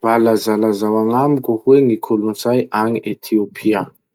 Mba lazalazao agnamiko hoe ny kolotsay agny Etiopia?